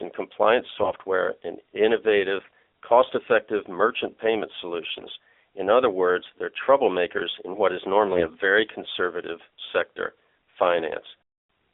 in compliance software and innovative, cost effective merchant payment solutions. In other words, they're troublemakers in what is normally a very conservative sector, finance.